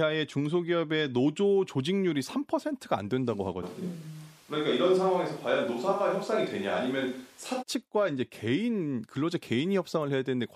이하의 중소기업의 노조 조직률이 3%가 안 된다고 하거든요. 음. 그러니까 이런 상황에서 과연 노사가 협상이 되냐 아니면 사측과 이제 개인 근로자 개인이 협상을 해야 되는데